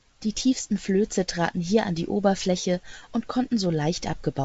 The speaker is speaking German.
Die tiefsten Flöze traten hier an die Oberfläche und konnten so leicht abgebaut